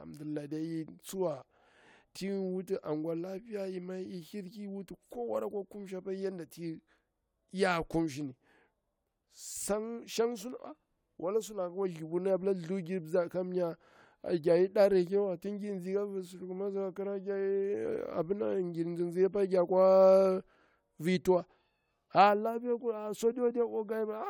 alhamdulillah dai tsuwa ti wuti anguwa lapiya ima i hiri ki wuti anguwa lapiya, ki wuti ko wari akwa kumshi apa yarda ti ya kumshi ni. Shong sun a wala sulaka akwa thiburna ya pia thu jir mzwa geɗi nda reke wa tin jir nzi apani ka viti surkum azi, ey abinnan jir nzinzi aoa gera kwa a vir tuwa, a a lapiya kur a a su aɗiwa diya oga, i pila